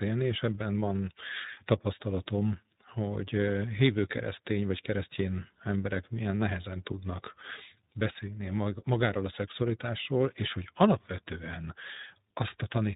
beszélni, és ebben van tapasztalatom, hogy hívő keresztény vagy keresztény emberek milyen nehezen tudnak beszélni magáról a szexualitásról, és hogy alapvetően azt a